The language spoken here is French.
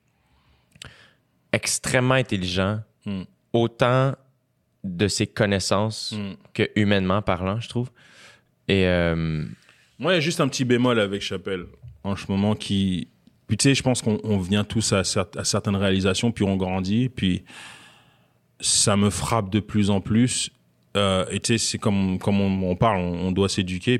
extrêmement intelligent. Hmm. Autant de ses connaissances hmm. que humainement parlant, je trouve. Et... Euh, moi, il y a juste un petit bémol avec Chappelle en ce moment qui puis tu sais, je pense qu'on vient tous à, certaines réalisations, puis on grandit, puis ça me frappe de plus en plus. Euh, et tu sais, c'est comme, comme on, parle, on, doit s'éduquer.